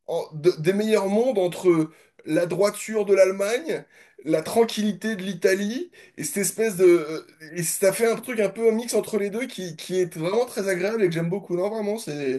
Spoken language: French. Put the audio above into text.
en- de- des meilleurs mondes entre la droiture de l'Allemagne, la tranquillité de l'Italie, et cette espèce de... Et ça fait un truc un peu un mix entre les deux qui, qui est vraiment très agréable et que j'aime beaucoup. Non, vraiment, c'est